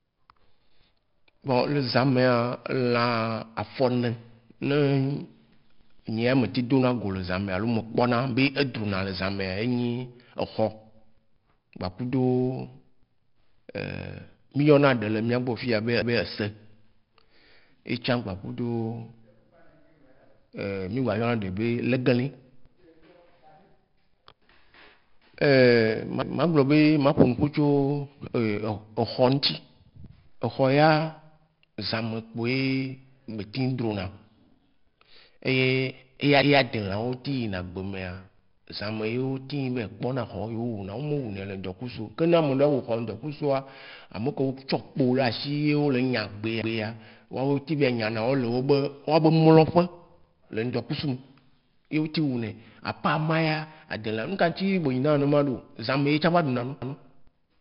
Bon, le zãmea, elã afɔ ne, ne nyea me teŋ dona go le zãme alo me kpɔna be e drona le zãmea ye nyi, exɔ, gbakudo mi yɔna ɖe le miagbɔ fiyea be ese, etsã gbakudo, mi gba yɔna ɖe be legeli. ma glɔ̃ be ma ƒonuƒɔ tso exɔ ŋ'tsi. exɔ ya, zãme kpoe be teŋ drona. Eye ye adelawo teŋ yina gbemea zãmɛa, zãme ye wo teŋ va yi kpɔny xɔ ye wo wuna. O me wune le ŋdɔkusuo. ke ne ameɖe a wu xɔ ŋdɔkusua, amekewo tsɔ kpo ɖa asi, ye wo le nya gbea, woawo teŋ va yi nyanawo le wobe woabe mlɔƒe le ŋdɔkusu me. Ye o teŋ wunɛ. a par ma ya, aɖelã, nuka ŋ'tsi be nyina nene ma ɖo? Zãme ye etsã va ɖuna nu.